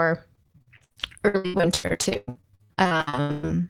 early winter too. Um,